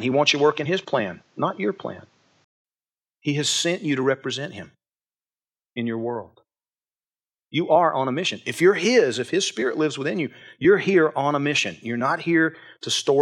He wants you to work in His plan, not your plan. He has sent you to represent Him in your world. You are on a mission. If you're His, if His Spirit lives within you, you're here on a mission. You're not here to store